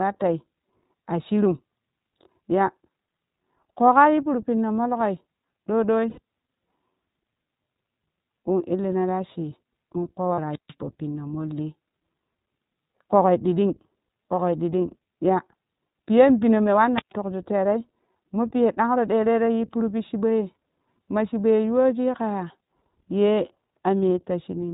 ra tei ashirun ya ƙoo kewa yipporo pinno molkei ɗo ɗoi in illina ra shii in ƙoo wara yippo pinno mollii ƙoƙoi ɗiɗin ƙoƙoi ɗiɗin ya piyen pino me wannan tukdu terei moo piye ɗanro ɗeɗeiti yippiru pi chiɓoiye ma chiɓoye yuwojui ƙa ya ye a meta shunimmi